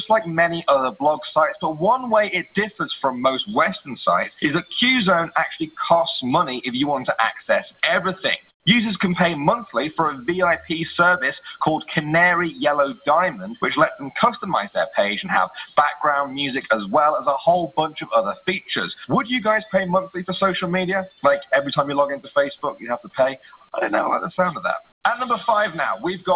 like many other blog sites, but one way it differs from most Western sites is that Qzone actually costs money if you want to access everything. Users can pay monthly for a VIP service called Canary Yellow Diamond, which lets them customize their page and have background music as well as a whole bunch of other features. Would you guys pay monthly for social media? Like every time you log into Facebook, you have to pay? I don't know. I like the sound of that. At number five now, we've got